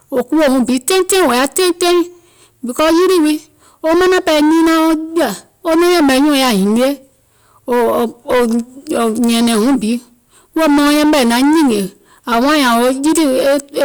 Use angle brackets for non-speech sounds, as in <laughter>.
wò kuwo wuŋ bi teiŋ teiŋ wò yaȧ teiŋ teiŋ, because yilì wii wo manȧŋ ɓɛɛ ninaŋ youŋ jìȧ, wo nɔŋ yɛ̀mɛ̀ nyùùŋ yaȧ hinie wò nyɛ̀ɛ̀nɛ̀ŋ wuŋ bi, wèè mauŋ yɛmɛ̀ è naŋ nyìngè, <hesitation>